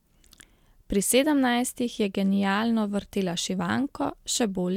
Pri sedemnajstih je genialno vrtela šivanko, še bolje